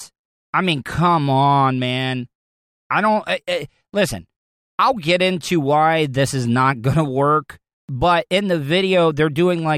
I mean, come on, man. I don't eh, eh, listen, I'll get into why this is not going to work. But in the video, they're doing like